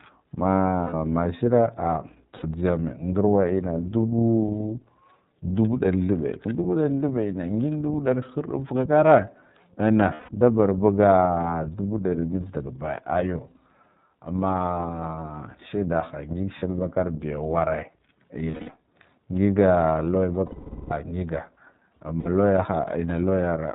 ma mashara ah, to zeyame ngoma ennan dubu duba dari thabbe, ngig dubu dari kha kardin nvakar anna nda barbuga dubu dari mitse daga baya ayo, amma shedaha ngiga sheddar vakar be worre enna ngiga lowya vakah angiga amma lowyaha enna lowyara,